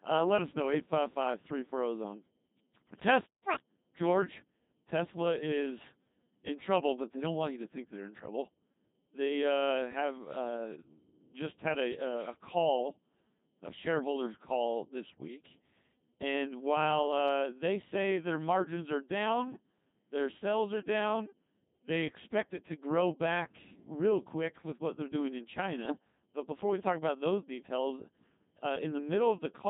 uh, let us know 855 340 zone. Tesla, George. Tesla is in trouble, but they don't want you to think they're in trouble. They uh, have uh, just had a, a, call, a shareholders call this week. And while uh, they say their margins are down, their sales are down, they expect it to grow back real quick with what they're doing in China. But before we talk about those details, uh, in the middle of the